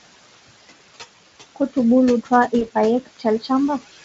Kotubulutwua lpayeg telshamba